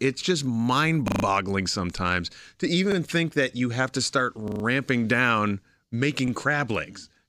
it's just mind-boggling sometimes to even think that you have to start ramping down making crab legs.